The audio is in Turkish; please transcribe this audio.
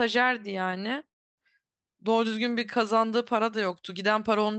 stajyerdi yani. Doğru düzgün bir kazandığı para da yoktu. Giden para onun